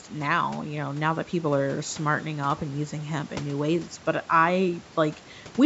now, you know, now that people are smartening up and using hemp in new ways. But I like, we